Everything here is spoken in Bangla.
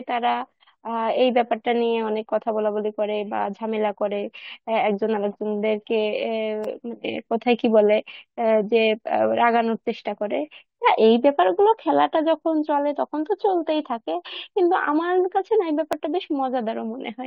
তারা আহ, এই ব্যাপারটা নিয়ে অনেক কথা বলাবলি করে বা ঝামেলা করে আহ, একজন আরেকজনদেরকে আহ, মানে কোথায় কি বলে আহ, যে আহ, রাগানোর চেষ্টা করে হ্যাঁ, এই ব্যাপারগুলো খেলাটা যখন চলে তখন তো চলতেই থাকে কিন্তু আমার কাছে না এই ব্যাপারটা বেশ মজাদারও মনে হয়